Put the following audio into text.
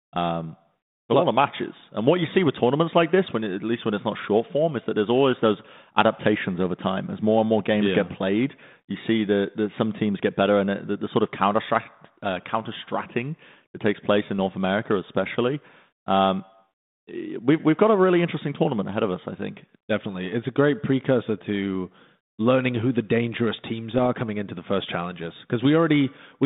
um, a lot of matches. And what you see with tournaments like this, when it, at least when it's not short form, is that there's always those adaptations over time. As more and more games yeah. get played, you see that, that some teams get better, and the, the sort of counter uh, counter stratting that takes place in North America, especially. Um, we've we've got a really interesting tournament ahead of us. I think definitely, it's a great precursor to learning who the dangerous teams are coming into the first Challengers because we already we